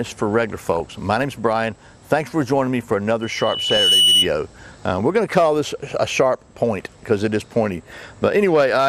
for regular folks. My name's Bryan. Thanks for joining me for another Sharp Saturday video. Um, we're gonna call this a sharp point because it is pointy. But anyway, I,